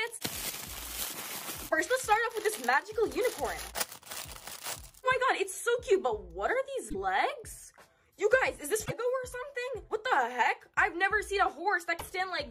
First, let's start off with this magical unicorn. Oh my god, it's so cute, but what are these legs? You guys, is this Lego or something? What the heck? I've never seen a horse that stand like